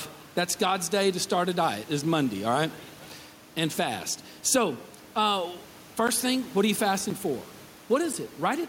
that's God's day to start a diet is Monday, all right? And fast. So, uh, first thing, what are you fasting for? What is it? Write it